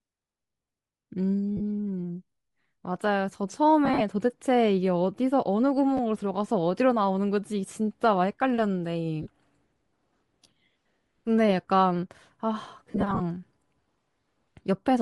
음. 맞아요. 저 처음에 도대체 이게 어디서 어느 구멍으로 들어가서 어디로 나오는 거지 진짜 막 헷갈렸는데. 근데 약간 아 그냥 옆에서